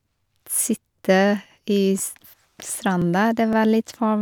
Sitte i sf stranda, det var litt for